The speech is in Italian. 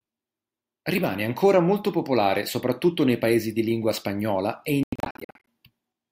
Rimane ancora molto popolare soprattutto nei paesi di lingua spagnola e in Italia.